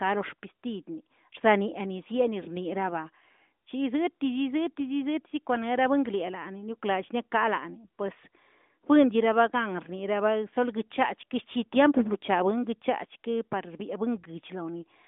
bestidni, aniani enizieꞌe yirnieraꞌaba chizeti chizeti chizetzikwanerebaangliani klallkalani, pues fundibierargan guerasolwichaꞌa guichi tiempo guchaa unguichachki para' rienbui guichloni,